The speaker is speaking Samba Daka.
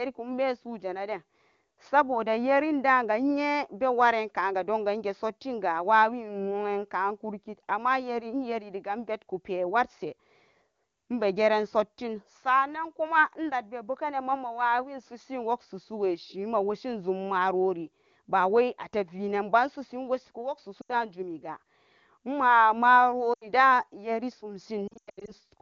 mayirikune sujenaden, saboda yaren daga iye bewaramga donga igesottinga awawin wuyenka kurkit amma iyeririga ivenku pewatse, ibegeran sottin sa'annan kuma ilat be bugenan ma mawawin susin wog susuweshi ma washin zum marori bawai ate vinenba isushi iwasuku wogshisuda zumiga inma marorida yeri sumshin iyeriku